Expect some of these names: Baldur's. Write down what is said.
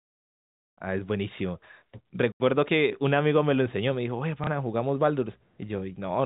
Ah, es buenísimo. Recuerdo que un amigo me lo enseñó, me dijo, oye, pana, jugamos Baldur's. Y yo, "Y no,